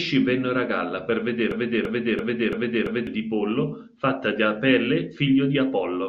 pesci vennero a galla per vedere di pollo fatta da Apelle, figlio di Apollo.